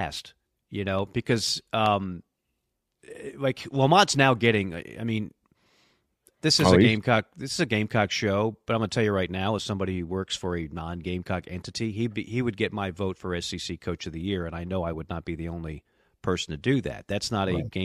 asked. You know, because um, uh, like Lamont's now getting. Uh, I mean, this is oh, a Gamecock. This is a Gamecock show, but I'm going to tell you right now, as somebody who works for a non-Gamecock entity, he he would get my vote for SEC Coach of the Year, and I know I would not be the only person to do that. That's not right. a